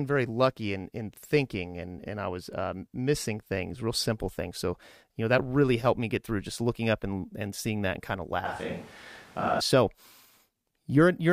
very lucky in, in thinking, and, and I was um, missing things, real simple things. So, you know, that really helped me get through just looking up and, and seeing that and kind of laughing. Uh, so, your your